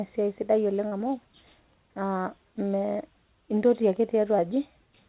esiai sidai oleng amu a me intoti ake tiatua aji